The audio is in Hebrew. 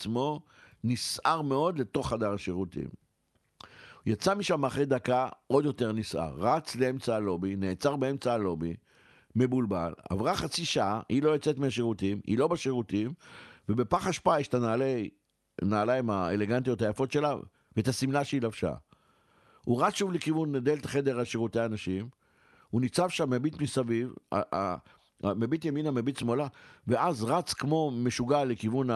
בעצמו נסער מאוד לתוך חדר השירותים. הוא יצא משם אחרי דקה עוד יותר נסער, רץ לאמצע הלובי, נעצר באמצע הלובי, מבולבל, עברה חצי שעה, היא לא יוצאת מהשירותים, היא לא בשירותים, ובפח אשפה יש את הנעליים האלגנטיות היפות שלה ואת השמלה שהיא לבשה. הוא רץ שוב לכיוון דלת חדר השירותי הנשים, הוא ניצב שם, מביט מסביב, מביט ימינה, מביט שמאלה, ואז רץ כמו משוגע לכיוון